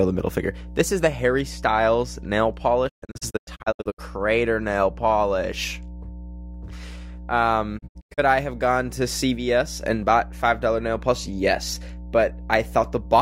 y'all the middle finger. This is the Harry Styles nail polish, and this is the Tyler the Creator nail polish. Um, could I have gone to CVS and bought five dollar nail polish? Yes, but I thought the